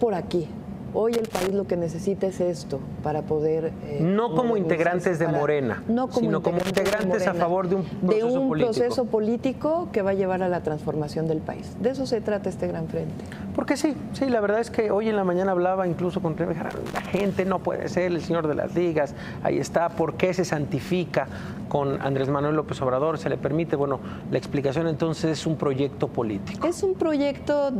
por aquí, hoy el país lo que necesita es esto para poder... Eh, no como integrantes de Morena, sino como integrantes a favor de un proceso De un político. proceso político que va a llevar a la transformación del país. De eso se trata este gran frente. Porque sí, sí, la verdad es que hoy en la mañana hablaba incluso con la gente no puede ser el señor de las ligas, ahí está, ¿por qué se santifica con Andrés Manuel López Obrador? ¿Se le permite? Bueno, la explicación entonces es un proyecto político. Es un proyecto de